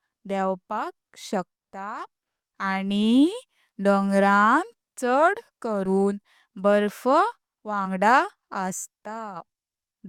देपाक शकता आनी डोंगरांत चड करुन बर्फ वांडग आस्ता।